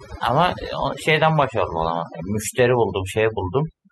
Ama e, o şeyden başarılı olamadım. Yani müşteri buldum, şey buldum.